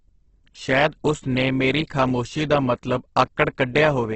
ਸ਼ੈਦ ਉਸ ਨੇ ਮੇਰੀ ਖਾਮੋਸ਼ੀ ਦਾ ਮਤਲਬ ਆਕੜ ਕੱਢਿਆ ਹੋਵੇ.